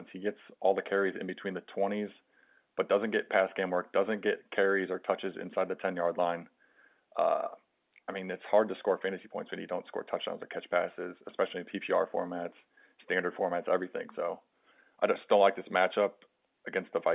He gets all the carries in between the 20s but doesn't get pass game work, doesn't get carries or touches inside the 10 yard line. Uh, I mean, it's hard to score fantasy points when you don't score touchdowns or catch passes, especially in PPR formats, standard formats, everything. So I just don't like this matchup against the